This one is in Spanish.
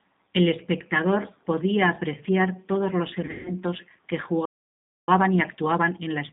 El espectador podía apreciar todos los elementos que jugaban y actuaban en la